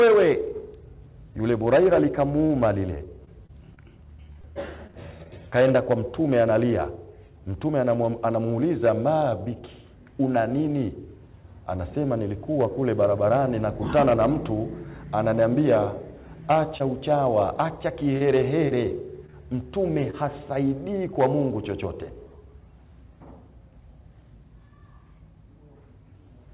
wewe. Yule Buraira likamuuma lile, kaenda kwa Mtume analia. Mtume anamuuliza ma biki, una nini? Anasema nilikuwa kule barabarani nakutana na mtu ananiambia acha uchawa, acha kiherehere. Mtume hasaidii kwa Mungu chochote.